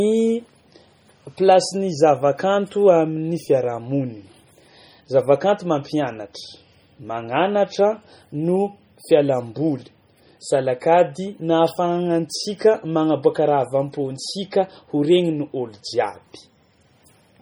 Ny plasin'ny zavakanto amin'ny fiarahamonina: zavakanto mampianatra, mananatra no fialamboly salakady nahafahagnantsika magnaboàka raha avy am-pôntsika ho regnin'ny ôlo jiaby.